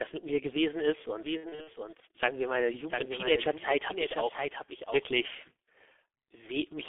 das mit mir gewesen ist. Und sagen wir, meine Jugend- und Teenagerzeit habe ich auch wirklich we mich